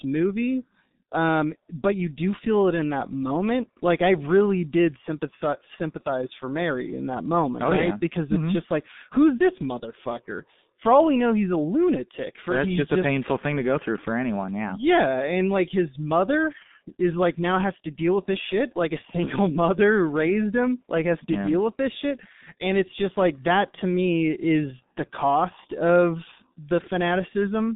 movie, um, but you do feel it in that moment. Like I really did sympathize, sympathize for Mary in that moment, oh, right? Yeah. Because it's mm-hmm. just like, who's this motherfucker? For all we know, he's a lunatic. For that's just a painful thing to go through for anyone. Yeah, yeah, and like his mother, is like now has to deal with this shit like a single mother who raised him like has to yeah. deal with this shit and it's just like that to me is the cost of the fanaticism